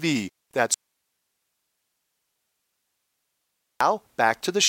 That's Now, back to the